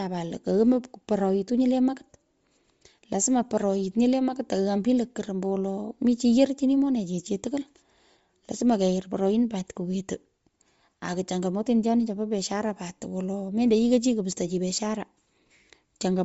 pat lo kayomoi pororiot nyu le makit. Lazima pororiot nyu le makit to yam pich lokor. Ombowolo mi chi yorchini monechi chi tukwul. Lazima kayar poroin pat kuwetu. aku changumoten choni chopo biashara pat wolo mendo yoghoi chi kupusto chi biashara. Changamoto